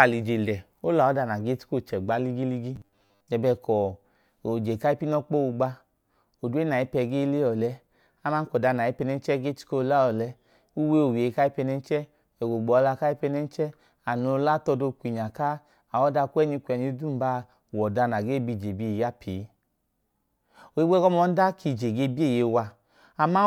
lije le olaọda ne ge tu koo chegba ligiligi, lẹbẹẹ kọọ oje kaipinọkpa ogba, odre n’aipẹ gɛe ole aman kọ da n’aipẹ nẹnchẹ ge tu ko la ole, uwe owiye kaipe nẹnchẹ, ẹgo gbọla kaipẹnẹnchẹm anọ ola tọọdo kwinya kaa aọda kwẹnyi kwẹnyi duụ mbaa w’oda naa gee bije gei ya pii. Ohigbẹgọma ọnda kije ge bieeye wa, aman